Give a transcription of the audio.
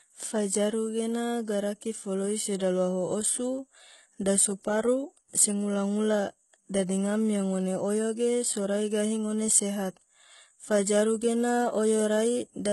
fajaru gena garaki foloi se dalwaho osu. daso paru se ngula-ngula, dadi ngam yang ngone oyo ge sorai gahi ngone sehat, fajaru gena oyo rai